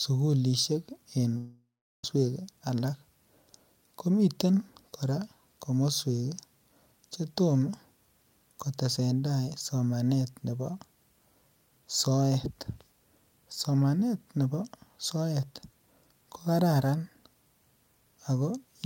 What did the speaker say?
sugulishek en komoswek alak, komiten komoswek koraa chetom kotesendaa somanet nebo soet, somanet nebo soet ko kararan ako